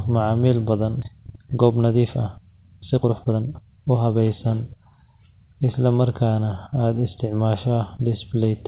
macaamiil badan, goob nadiif ah, si qurux badan u habaysan, isla markaana aad isticmaashaa display